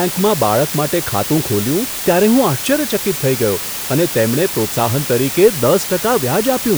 બેંકમાં બાળક માટે ખાતું ખોલ્યું ત્યારે હું આશ્ચર્યચકિત થઈ ગયો અને તેમણે પ્રોત્સાહન તરીકે દસ ટકા વ્યાજ આપ્યું.